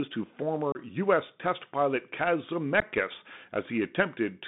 to former U.S. test pilot Kaz Zemeckis as he attempted